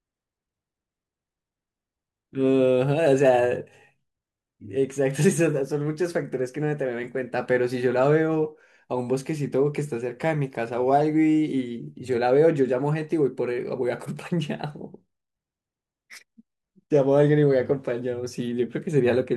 Ajá, o sea, Exacto, sí, son, son muchos factores que no se tener en cuenta, pero si yo la veo a un bosquecito que está cerca de mi casa o algo y, y- y yo la veo, yo llamo gente y voy por el- voy acompañado. Llamo a alguien y voy acompañado. Sí, yo creo que sería lo que